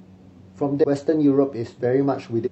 from Western Europe is very much within